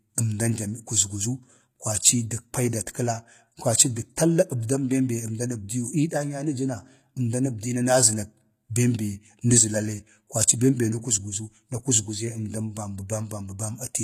əmdan kuzguzu kwaci dək paidatkəla kwaci dək talla əbdan be be əmdan abdiyu ii dan ya ye nəjəna, əmdan əbdəyu na na zənak be nəkuzguzu, na kuzfuzu əmdan bambəbam bambəbam atiinau,